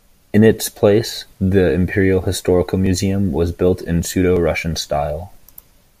In its place the Imperial Historical Museum was built in pseudo-Russian style.